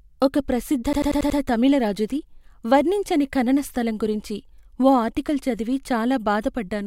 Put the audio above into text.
ఒక ప్రసిద్ధ తమిళ రాజుది వర్ణించని ఖనన స్థలం గురించి ఓ ఆర్టికల్ చదివి చాలా బాధపడ్డాను.